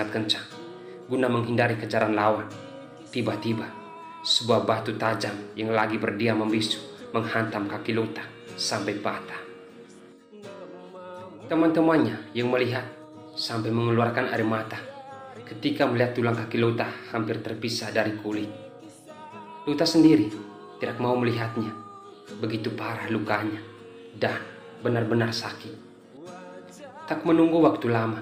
kencang guna menghindari kejaran lawan. Tiba-tiba, sebuah batu tajam yang lagi berdiam membisu menghantam kaki Luta sampai patah. Teman-temannya yang melihat sampai mengeluarkan air mata ketika melihat tulang kaki Luta hampir terpisah dari kulit. Luta sendiri tidak mau melihatnya, begitu parah lukanya dan benar-benar sakit. Tak menunggu waktu lama,